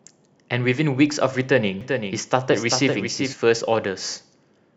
and within weeks of returning he started receiving his first orders